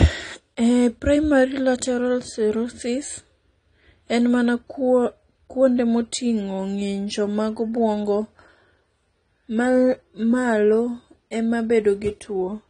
E primary lateral sclerosis, en mana kuonde moting'o ng'injo mag obwongo malo ema bedo gi tuwo.